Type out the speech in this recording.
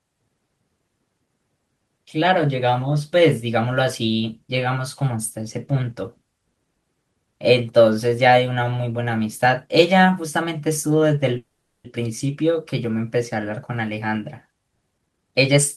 claro, llegamos, pues, digámoslo así, llegamos como hasta ese punto. Entonces ya hay una muy buena amistad. Ella justamente estuvo desde el principio que yo me empecé a hablar con Alejandra. Ella